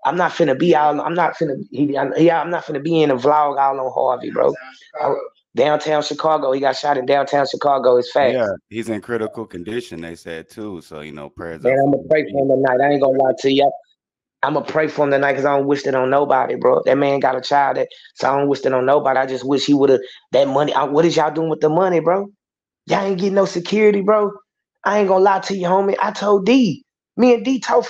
I'm not finna be all. I'm not finna. He, I, I'm not finna be in a vlog all on Harvey, bro. downtown Chicago. He got shot in downtown Chicago. It's fast. Yeah, he's in critical condition. They said too. So you know, prayers. Man, I'm gonna pray for him tonight. I ain't gonna lie to you. I'm gonna pray for him tonight because I don't wish that on nobody, bro. That man got a child that, so I don't wish that on nobody. I just wish he would have that money. I, what is y'all doing with the money, bro? Y'all ain't getting no security, bro. I ain't gonna lie to you, homie. I told D, me and D talked